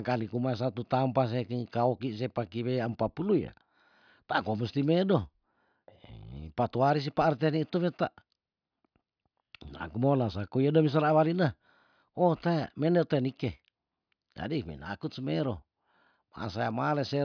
kali kuman satu tampa se keng kaoki se paki we ampa pulu ya taan kwa musti medo patuari si paar te nitu weta naakumola saku wedo mi sera walina oh tea mene te nike jadi minakut semero ansea males